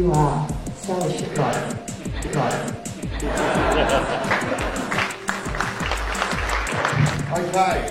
uh, sell a shitload. Okay,